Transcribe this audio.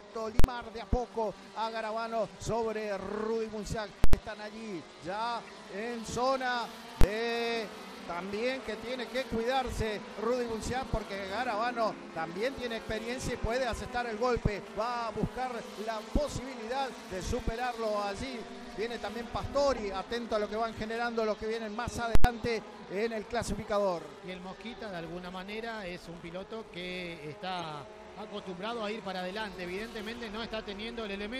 limar de a poco a Garabano sobre Rudy Bulsian. Están allí ya en zona de también que tiene que cuidarse Rudy Buncián porque Garabano también tiene experiencia y puede aceptar el golpe. Va a buscar la posibilidad de superarlo allí. Viene también Pastori, atento a lo que van generando, los que vienen más adelante en el clasificador. Y el Mosquita, de alguna manera, es un piloto que está acostumbrado a ir para adelante. Evidentemente no está teniendo el elemento